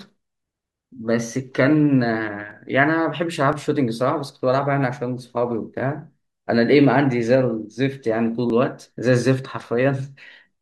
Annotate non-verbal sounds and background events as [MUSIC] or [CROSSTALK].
بس كان آه، يعني انا ما بحبش العب الشوتينج صراحه بس كنت بلعبها يعني عشان صحابي وبتاع انا الايم عندي زي الزفت يعني طول الوقت زي الزفت حرفيا [LAUGHS]